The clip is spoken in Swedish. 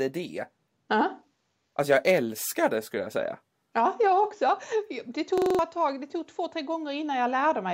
det? Ja. Alltså jag älskar det skulle jag säga. Ja, jag också. Det tog ett tag, det tog två, tre gånger innan jag lärde mig